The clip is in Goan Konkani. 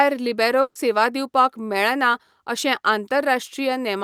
लिबेरोक सेवा दिवपाक मेळना अशें आंतरराश्ट्रीय नेमा